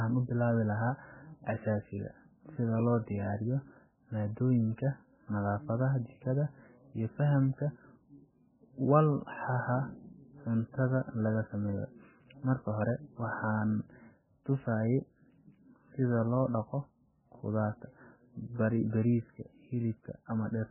ka bilaabi lahaa aasaaska: sida loo diyaariyo maaddooyinka, nadaafadda jikada, iyo fahamka walxaha cuntada laga sameeyo. Marka hore, waxaan tusayaa sida loo dhaqdo khudradda, bariiska, hilibka, ama digirta.